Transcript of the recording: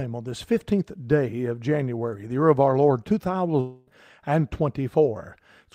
name on this 15th day of January, the year of our Lord 2024. It's